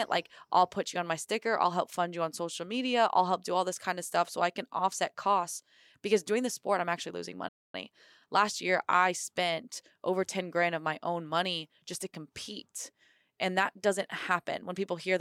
Like, I'll put you on my sticker, I'll help fund you on social media, I'll help do all this kind of stuff so I can offset costs. Because doing the sport, I'm actually losing money. Last year, I spent over 10 grand of my own money just to compete. And that doesn't happen when people hear the